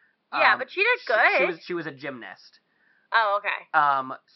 Yeah, um, but she did good. She, she, was she was a gymnast. Oh, okay. Um,